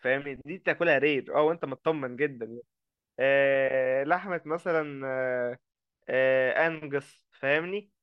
فاهمني دي تاكلها ريد اه وانت مطمن جدا آه، لحمة مثلا آه، آه، انجس فاهمني